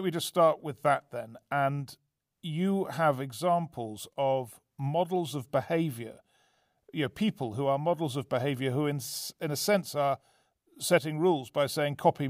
we just start with that then? And you have examples of models of behavior, you know, people who are models of behavior who, in, in a sense, are setting rules by saying, copy